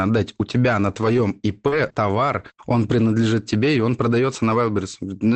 отдать? У тебя на твоем ИП товар, он принадлежит тебе, и он продается на Wildberries. «Ну,